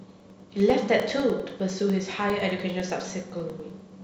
he left that too to pursue his higher education subsequently